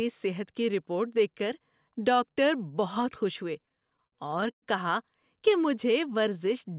صحت کی رپورٹ دیکھ کر ڈاکٹر بہت خوش ہوئے اور کہا کہ مجھے ورزش